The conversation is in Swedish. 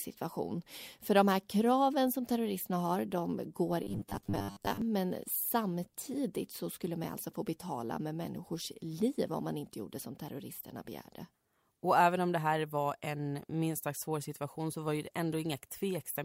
situation. För de här kraven som terroristerna har, de går inte att möta. Men samtidigt så skulle man alltså få betala med människors liv om man inte gjorde som terroristerna begärde. Och även om det här var en minst sagt svår situation så var ju ändå inga tveksamheter